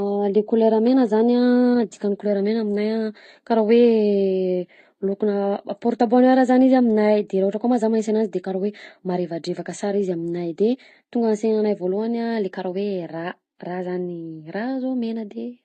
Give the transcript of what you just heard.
Ah le kolera mena zany dikan'ny kolera mena aminahy karaha hoe lokona porte bonheur zany izy aminahy de raha ohatra koa moa zah mahita ananjy de karaha hoe marevadrevaka sara izy aminahy de tonga ansaina anahy voalohany a le karaha hoe rà rà zany rà zao mena de